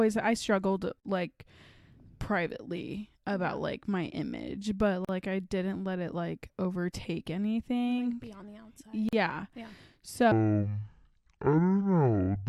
always I struggled like privately about like my image, but like I didn't let it like overtake anything. Like be on the outside. Yeah. Yeah. So I don't know.